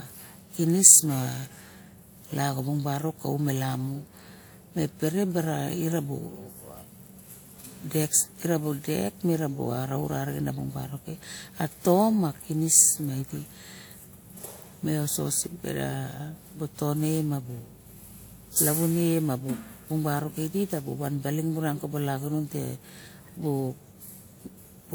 kinis ia kabung kaum e lamu me pere bara irair abu dek ma rour barok ke me tom ma kinis mardi me osoxo pera bu tone lavune bung barok kidi u van baling to a lagunon te bu